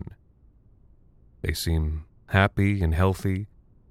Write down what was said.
They seem happy and healthy.